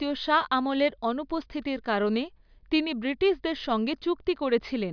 শাহ আলমের অনুপস্থিতির কারণে তিনি ব্রিটিশদের সঙ্গে চুক্তি করেছিলেন।